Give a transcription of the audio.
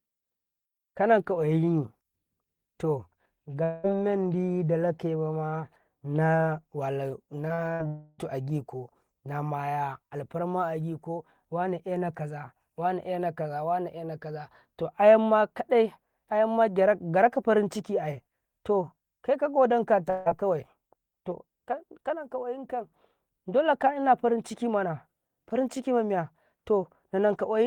﻿kanaka ƙwayin to gamendi da lakemama na walen na deti agiko namaya alfarma agiko wane ane kaza wane ana kaza wane ane kaza to ayama kadae ayangraka farinciki ai to kai kagodin talakawya to kanaka ƙwayinka delle kaina faricimana fariciki mamiya to nanika ƙwayin